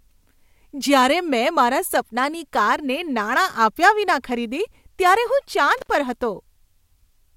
જ્યારે મેં મારા સપનાની કારને નાણાં આપ્યા વિના ખરીદી ત્યારે હું ચાંદ પર હતો.